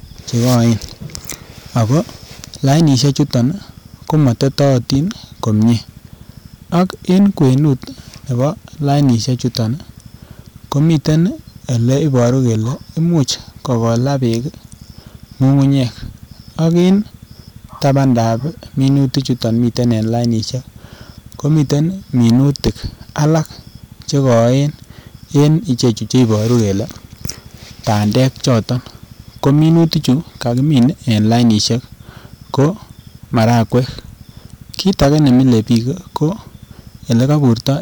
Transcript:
che koen ago lainisie chuton komatetaatin komie ak en kwenut nebo lainisie chuton komiten leibaru kele imuch kokola beek ngungunyek ak en tabandab minuti chuton miten en lainisiek komiten minutik alak che koen en ichechu chebaru kele bandek choton ko minutichu kakimin en lainisiek ko marakwek. Kit age ne mile biik ko olekaiburto